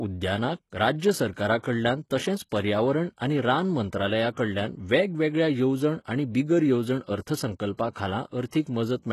उद्यानाक राज्य सरकारा कडल्यान तशेंच पर्यावरण आनी रान मंत्रालया कडल्यान वेगवेगळ्या येवजण आनी बिगर येवजण अर्थसंकल्पा खाला अर्थीक मजत